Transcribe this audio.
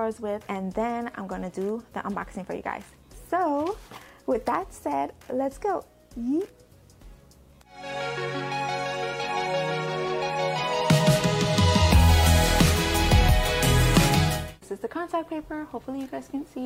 drawers with. And then I'm going to do the unboxing for you guys. So with that said, let's go. Yeet. this is the contact paper. Hopefully you guys can see